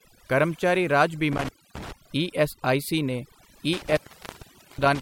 ਕਰਮਚਾਰੀ ਰਾਜ ਬੀਮਾ ਈ ਐੱਸ ਆਈ ਸੀ ਨੇ